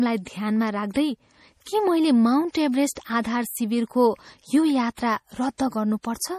ध्यानमा राख्दै, के मैले माउन्ट एभरेस्ट आधार शिविरको यो यात्रा रद्द गर्नुपर्छ?